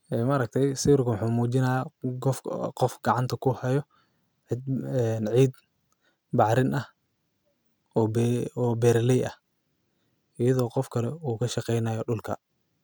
Ee maareyta si ruqo xumuujinaya, qof ka qantoo ku hayo cid ee cid baarin ah oo bi ee berli ah. Iyadoo qof kale uu ka shaqaynayo dhulka